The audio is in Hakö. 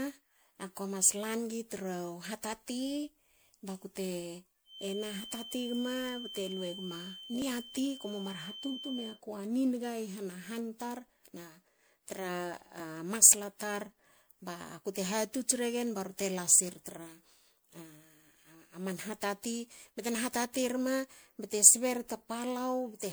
ako mas la ngi tru hatati bakut ena hatati gma bte lue gma niati komo mar hatubtu miaku a niniga i hanahan tar na tra masla tar bakute hatots regen barte lasiri tra aman hatati bte na hatati rma bte sberi ta palau bte